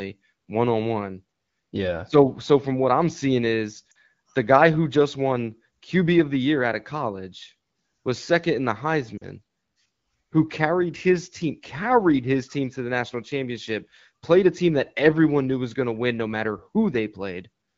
one on one. Yeah. So so from what I'm seeing is the guy who just won QB of the year out of college was second in the Heisman, who carried his team carried his team to the national championship, played a team that everyone knew was going to win no matter who they played.